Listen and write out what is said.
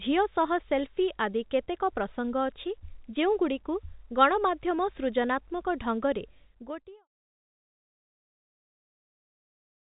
ଝିଅ ସହ ସେଲ୍‌ଫି ଆଦି କେତେକ ପ୍ରସଙ୍ଗ ଅଛି, ଯେଉଁଗୁଡ଼ିକୁ ଗଣମାଧ୍ୟମ ସୃଜନାତ୍ମକ ଢଙ୍ଗରେ ଗୋଟିଏ ଅଭିଯାନର ସ୍ୱରୂପ ପ୍ରଦାନ କରି ଆଗକୁ